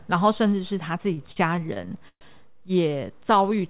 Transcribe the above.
然后甚至是他自己家人也遭遇